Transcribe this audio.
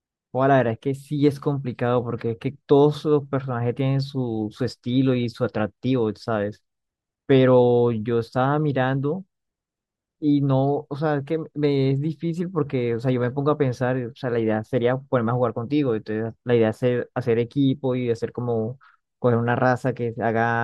Bueno, la verdad es que sí es complicado porque es que todos los personajes tienen su, su estilo y su atractivo, ¿sabes? Pero yo estaba mirando. Y no, o sea, es que me es difícil porque, o sea, yo me pongo a pensar, o sea, la idea sería ponerme a jugar contigo, entonces la idea es hacer, hacer equipo y hacer como, coger una raza que haga,